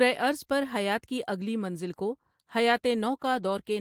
کرہ ارض پر حیات کی اگلی منزل کو حیاتِ نو کا دور کے